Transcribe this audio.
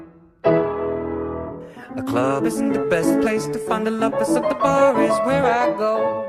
A club isn't the best place to find a lover, so the bar is where I